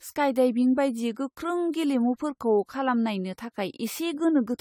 skydiving बायदि गोख्रों गेलेमुफोरखौ खालामनायनो थाखाय एसे गोनो